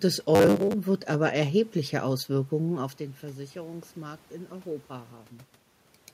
des Euro wird aber erhebliche Auswirkungen auf den Versicherungsmarkt in Europa haben.